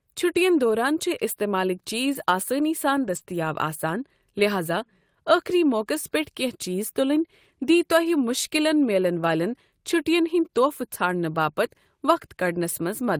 چھُٹِین دوران چھِ استعمالٕكۍ چیٖز آسٲنی سان دٔستِیاب آسان لہاذا ٲخری موقعس پٮ۪ٹھ كینہہ چیٖز تُلنۍ دی تۄہہِ مُشكِلن میلن والٮ۪ن چھُٹِین ہٕندِ طوفہٕ ژھانڈنہٕ باپتھ وقت كڑنس منز